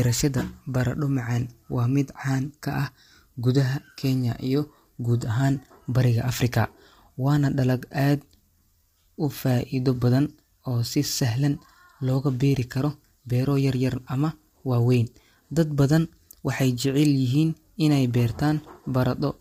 Beerashada baradho macaan waa mid caan ka ah gudaha Kenya iyo guud ahaan Bariga Afrika, waana dalag aad u faa'iido badan oo si sahlan looga beeri karo beero yaryar ama waaweyn. Dad badan waxay jecel yihiin inay beertaan baradho